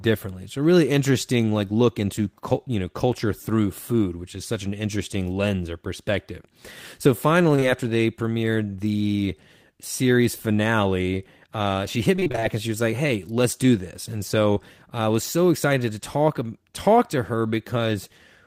differently. It's a really interesting like look into you know culture through food, which is such an interesting lens or perspective. So finally, after they premiered the series finale uh, she hit me back and she was like, "Hey, let's do this." And so I was so excited to talk um, talk to her because